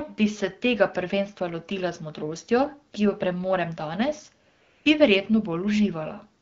bi se tega prvenstva lotila z modrostjo, ki jo premorem danes, bi verjetno bolj uživala.